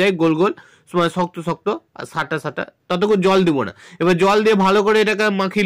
যায় গোল গোল সময় মানে শক্ত শক্ত আর সাটা সাটা ততক্ষণ জল দিব না এবার জল দিয়ে ভালো করে এটাকে মাখিয়ে